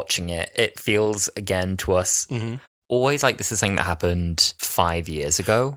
watching it, it feels again to us. Mm-hmm. Always like this is something that happened five years ago.